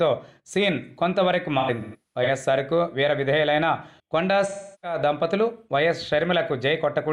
scene కొంతవరకు మారింది వైఎస్ఆర్కు వీర విధేయులైన కొండా దంపతులు వైఎస్ షర్మిలకు జై కొట్టకుండా